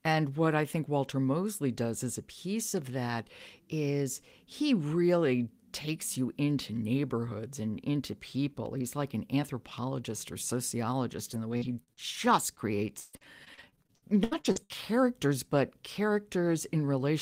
And what I think Walter Mosley does as a piece of that is he really takes you into neighborhoods and into people. He's like an anthropologist or sociologist in the way he just creates not just characters, but characters in relationship